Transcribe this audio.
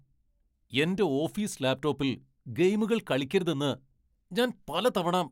എന്റെ ഓഫീസ് ലാപ് ടോപ്പിൽ ഗെയിമുകൾ കളിക്കരുതെന്ന് ഞാൻ പല തവണ